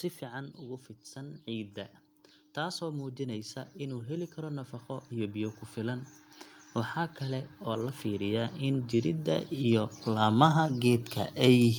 si fiican ugu fidsan ciidda, taasoo muujinaysa inuu heli karo nafaqo iyo biyo ku filan. Waxaa kale oo la fiiriyaa in jirida iyo laamaha geedka ay yihiin